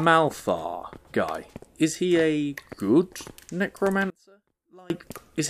Malthar guy, is he a good necromancer? Like, is